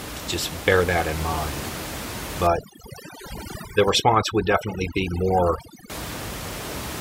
just bear that in mind. But the response would definitely be more